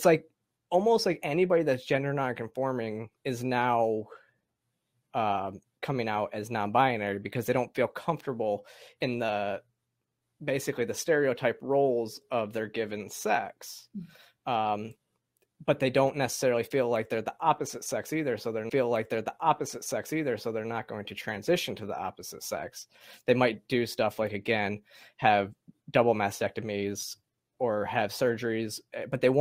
like almost like anybody that's gender non-conforming is now uh, coming out as non-binary because they don't feel comfortable in the basically the stereotype roles of their given sex. Mm. Um, but they don't necessarily feel like they're the opposite sex either so they're not going to transition to the opposite sex they might do stuff like again have double mastectomies or have surgeries eh, but they